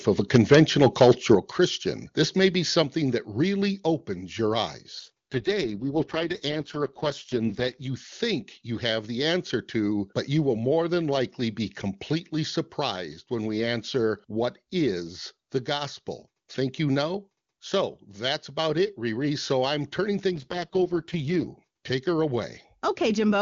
of a conventional cultural Christian, this may be something that really opens your eyes. Today, we will try to answer a question that you think you have the answer to, but you will more than likely be completely surprised when we answer, What is the gospel? Think you know? So that's about it, Riri. So I'm turning things back over to you. Take her away. Okay, Jimbo.